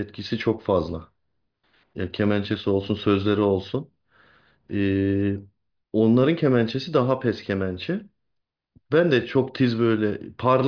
etkisi çok fazla. Ya, kemençesi olsun, sözleri olsun. Ee, onların kemençesi daha pes kemençe. Ben de çok tiz böyle parlak